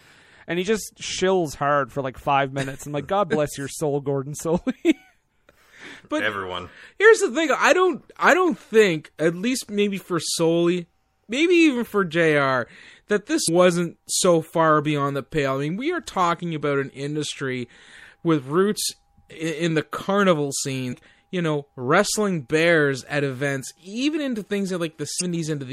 And he just shills hard for like five minutes. I'm like, "God bless your soul, Gordon Solie." but everyone, here's the thing: I don't, I don't think, at least maybe for Solie, maybe even for Jr that this wasn't so far beyond the pale. I mean, we are talking about an industry with roots in the carnival scenes, like, you know, wrestling bears at events, even into things like the 70s into